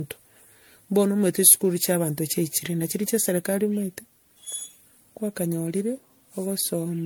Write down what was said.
Bono omanyete esukuru chia abanto chiachirie, nachiria chia eserekari omanyete, kwakanyorire ogosoma,